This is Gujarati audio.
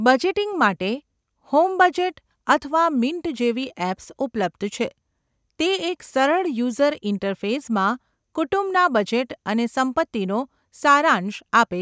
બજેટિંગ માટે, હોમબજેટ અથવા મિન્ટ જેવી એપ્સ ઉપલબ્ધ છે, તે એક સરળ યુઝર ઇન્ટરફેસમાં કુટુંબના બજેટ અને સંપત્તિનો સારાંશ આપે